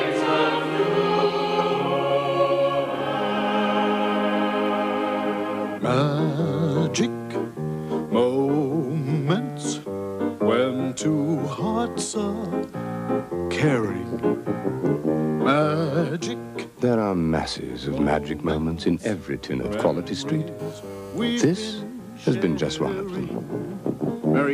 of magic moments in every tin of Quality Street. This has been just one of them. Merry